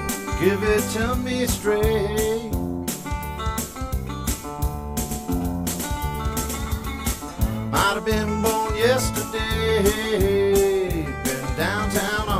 give it to me straight. Might have been born yesterday, been downtown.